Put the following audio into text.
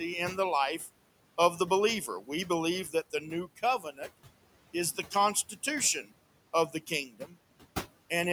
in the life of the believer. We believe that the new covenant is the constitution of the kingdom and